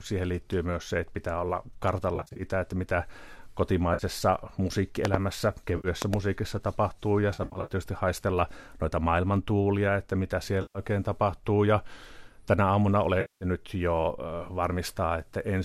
Siihen liittyy myös se, että pitää olla kartalla siitä, että mitä kotimaisessa musiikkielämässä, kevyessä musiikissa tapahtuu ja samalla tietysti haistella noita maailmantuulia, että mitä siellä oikein tapahtuu ja Tänä aamuna olen ehtinyt jo varmistaa, että ensi